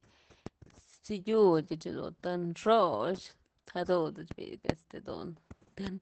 t'sëdyut tën xoxë jadunt's ëch dun bi'i tën